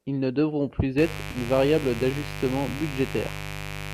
ils ne devront plus être une variable d’ajustement budgétaire.